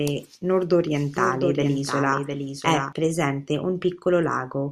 nordorientale dell'isola, è presente un piccolo lago.